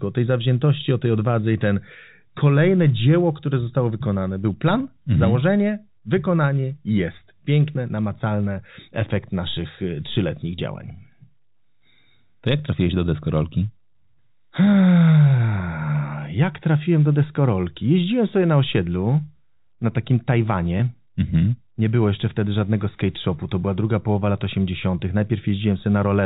o tej zawziętości, o tej odwadze i ten kolejne dzieło, które zostało wykonane. Był plan, mhm. założenie, wykonanie i jest. Piękne, namacalne efekt naszych y, trzyletnich działań. To jak trafiłeś do deskorolki? Jak trafiłem do deskorolki? Jeździłem sobie na osiedlu, na takim Tajwanie. Mhm. Nie było jeszcze wtedy żadnego skate shopu. To była druga połowa lat 80. Najpierw jeździłem sobie na